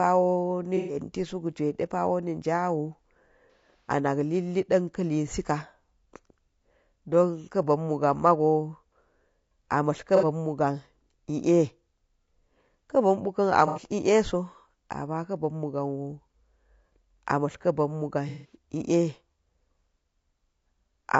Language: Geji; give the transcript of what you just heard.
pa̱wo ni dla̱nti suk jwai ɗepa̱wo nija̱wu anaklili ɗa̱n ḵali sika̱, donka̱ ba̱n muga̱n ma̱go a mtlar ka̱ba̱n muga i a, kaban puu ka̱n a i, a so amma ka̱ba̱n muganwo a mtlar ka̱ba̱n muga̱n i a,